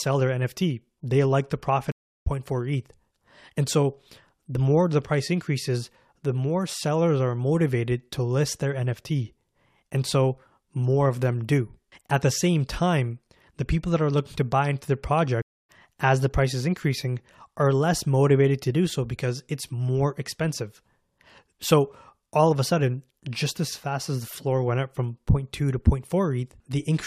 sell their NFT. They like the profit 0.4 ETH. And so the more the price increases, the more sellers are motivated to list their NFT. And so more of them do. At the same time, the people that are looking to buy into the project as the price is increasing are less motivated to do so because it's more expensive. So all of a sudden, just as fast as the floor went up from 0.2 to 0.4 ETH, the